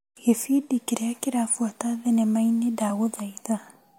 Gĩbindi kĩrĩa kĩrabuata thinema-inĩ ndagũthaitha .